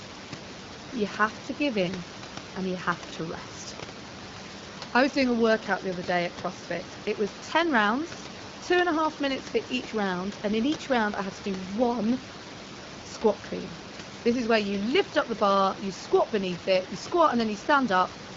you have to give in and you have to rest. I was doing a workout the other day at CrossFit. It was 10 rounds, two and a half minutes for each round. And in each round, I had to do one squat clean. This is where you lift up the bar, you squat beneath it, you squat, and then you stand up.